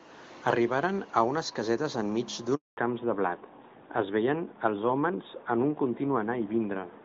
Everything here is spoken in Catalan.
Arribaren a unes casetes enmig camps de blat; es veien els hòmens en un continu anar i vindre.